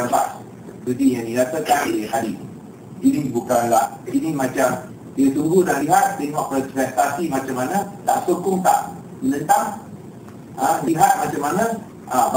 Pak jadi yang dinyatakan oleh hari Ini bukanlah, ini macam dia tunggu nak lihat, tengok prestasi macam mana, tak sokong tak, menentang ha, lihat macam mana ha,